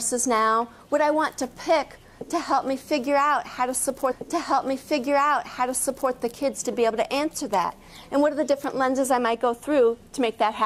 now would I want to pick to help me figure out how to support the kids to be able to answer that? And what are the different lenses I might go through to make that